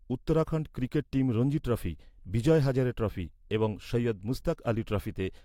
Uttarakhand cricket team Ranji trophy, Vijay Hazare trophy এবং সৈয়দ মুশতাক আলি ট্রফিতে